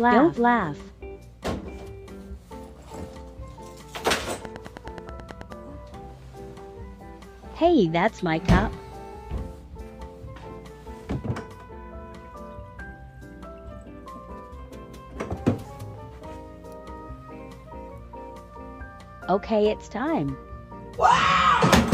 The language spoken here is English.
laugh. Don't laugh. Hey, that's my cup. Okay, it's time. Hey,